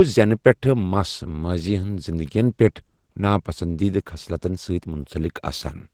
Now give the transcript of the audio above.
زینہٕ پٮ۪ٹھ مَس ماضی ہنٛز زندگیَن پٮ۪ٹھ ناپسندیدٕ خصلتن سۭتۍ منسلک آسان.